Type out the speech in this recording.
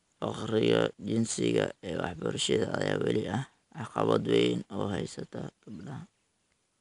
Farqiga jinsiga ee waxbarashada ayaa weli ah caqabad weyn oo haysata gabdhaha .